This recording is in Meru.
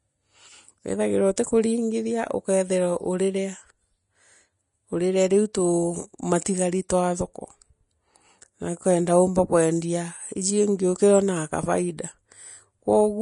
withagira utikuringithia ukaithirwa uriria uriria riu tumatigari twa thoko. Nikenda gumba ikuendia iyi ingi ukionao kabaida koogu.